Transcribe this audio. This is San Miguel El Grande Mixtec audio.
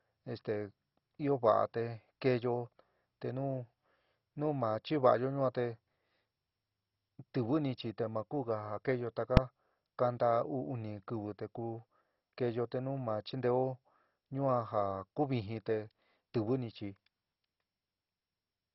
este ɨó va'a te keéyo te nu nu ma chiva'ayo ñua te tiwi ni chi te makuga ja keéyo taka kanta uu, uni kiwi te ku keéyo te nu ma chintéo yuan ja kuvijin te tiwini chií.